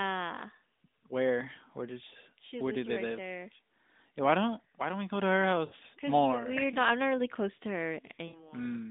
Yeah. Where? Where does? She where do they right live? There. Yeah, why don't Why don't we go to her house more? We're not. I'm not really close to her anymore. Mm.